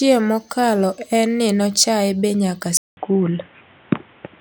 mokalo en ni nochae be nyaka sikul.